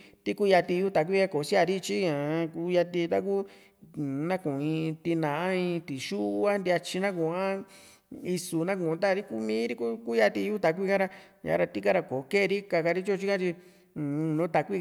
tiku yati yu´u takui kò´o siari ityi ñaa kuyati kuu naku iin tina a in tixu a ntaityi naku a isu na luuntaari kuumi ri ku yati yu´u takui ha´ra ñara tika ra ko keeri kakari tyo ytyika tyi uun nùù takui